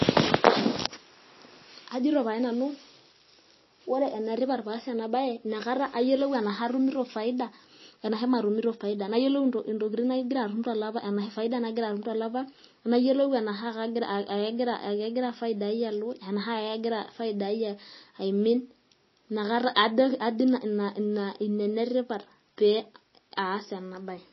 Ajito pae nanu ore enetipat paas ena baye inakata ayioloi ashu katumito faida ashu matumito faida. Nayiolou faida nagira atum to lapa, nayiolou tenakegira faida ai alo ashu kegira aimin. Ajo ina enetipat paas ena bae.